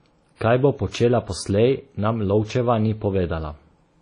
Kaj bo počela poslej, nam Lovčeva ni povedala.